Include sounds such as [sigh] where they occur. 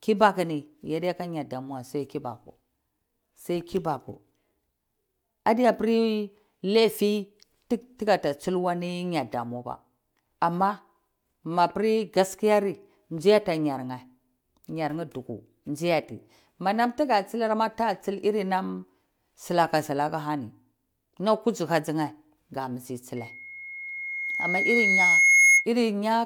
kobakuni yadeta ya'r damua sai kibaku, sai kibaku adebir lefi tuka tsil yar damur, amma mabso gaskiya [unintelligible] zi ata ya'ryi tuku ziyati manam tuku zilma iri nam sikaka silakani nam kusuka ziye kasu tsila, amma iri yar